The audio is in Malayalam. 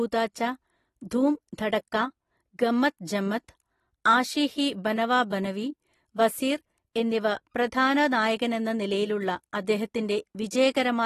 ഭൂതാച്ച, ധൂം ധഡക്കാ, ഗമ്മത് ജമ്മത്, ആഷി ഹി ബനവ ബനവി, വസീർ എന്നിവ പ്രധാന നായകനെന്ന നിലയിലുള്ള അദ്ദേഹത്തിന്‍റെ വിജയകരമായ